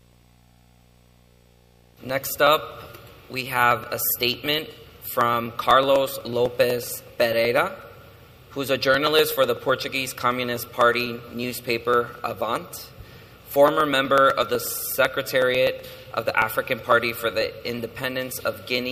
Next up, we have a statement from Carlos Lopes Pereira, who's a journalist for the Portuguese Communist Party newspaper Avante, former member of the Secretariat of the African Party for the Independence of Guinea